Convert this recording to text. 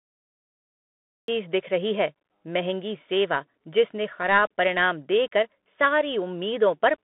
चीज़ दिख रही है, महंगी सेवा जिसने खराब परिणाम देकर सारी उम्मीदों पर